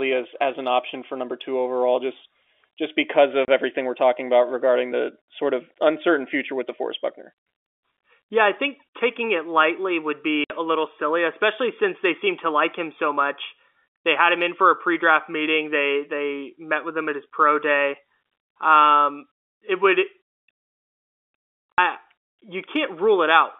as as an option for number two overall, just just because of everything we're talking about regarding the sort of uncertain future with DeForest Buckner. Yeah, I think taking it lightly would be a little silly, especially since they seem to like him so much. They had him in for a pre-draft meeting. They they met with him at his pro day. Um, it would, I you can't rule it out